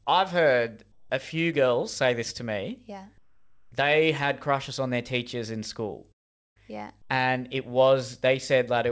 I've heard a few girls say this to me. Yeah. They had crushes on their teachers in school. Yeah. And it was they said that it